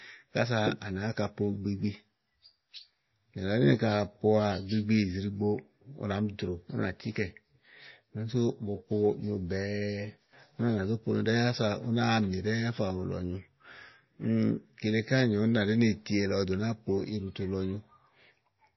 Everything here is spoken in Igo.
kása ànà àŋka po gbigbi. Nìlɔ ɖi ni kayi à áŋka po gbigbi go, ú nà mi drò ú nàtíkɛ̀ úni sú bòo ponyo bɛ̀ɛ. Úni à nà zó po ɖɛ́ɛ́ ása ú nàa mì ɖɛ́ɛ́ fà wu lɔ nyo úni kile ká nyóo ú nà ɖí ìti ele ɔwɔdò nàáa po iɖutu lɔ nyo.